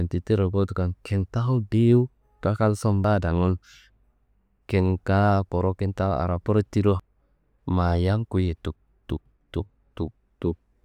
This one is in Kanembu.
Ankantitero kodukan kintawu dewu kakalsan mbadangun kintawu kuru kintawu araku tiro ma yal kuyiye tuk tuk tuk tuk tuk